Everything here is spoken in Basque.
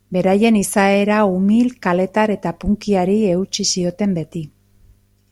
Beraien izaera umil, kaletar eta punkyari eutsi zioten beti.